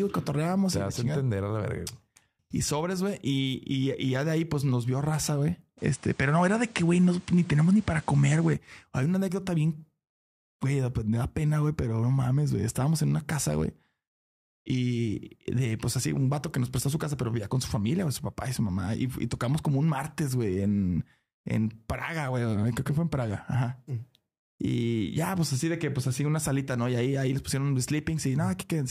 cotorreábamos. Te entender a la verga. Y sobres, güey. Y, ya de ahí, pues nos vio raza, güey. Este, pero no, era de que, güey, no, ni tenemos ni para comer, güey. Hay una anécdota bien, güey, pues, me da pena, güey, pero no mames, güey. Estábamos en una casa, güey. Y de, pues así, un vato que nos prestó su casa, pero vivía con su familia, su papá y su mamá. Y, y tocamos como un martes, güey, en en Praga, güey. Creo que fue en Praga. Ajá. Mm. Y ya, pues así de que, pues así una salita, ¿no? Y ahí, ahí les pusieron un sleeping. Sí. no, aquí quédense,